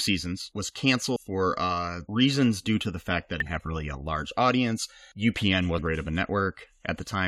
seasons, was canceled for uh, reasons due to the fact that have really a large audience. UPN wasn't that great of a network. At the time,